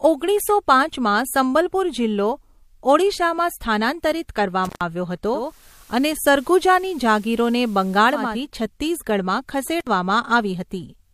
ઓગણીસો પાંચમાં, સંબલપુર જિલ્લો ઓડિશામાં સ્થાનાંતરિત કરવામાં આવ્યો હતો અને સરગુજાની જાગીરોને બંગાળમાંથી છત્તીસગઢમાં ખસેડવામાં આવી હતી.